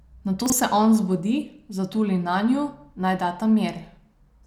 Nato se on zbudi, zatuli nanju, naj data mir ...